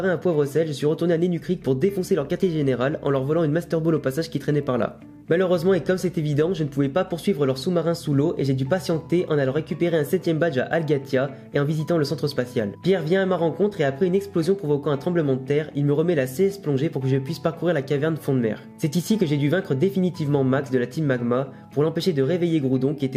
à poivre sel, je suis retourné à Nenucric pour défoncer leur quartier général en leur volant une Master Ball au passage qui traînait par là. Malheureusement et comme c'est évident, je ne pouvais pas poursuivre leur sous-marin sous l'eau et j'ai dû patienter en allant récupérer un 7 badge à Algatia et en visitant le centre spatial. Pierre vient à ma rencontre et après une explosion provoquant un tremblement de terre, il me remet la CS plongée pour que je puisse parcourir la caverne fond de mer. C'est ici que j'ai dû vaincre définitivement Max de la team Magma pour l'empêcher de réveiller Groudon qui était